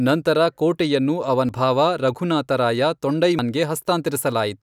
ನಂತರ ಕೋಟೆಯನ್ನು ಅವನ ಭಾವ, ರಘುನಾಥ ರಾಯ ತೊಂಡೈಮಾನ್ಗೆ ಹಸ್ತಾಂತರಿಸಲಾಯಿತು.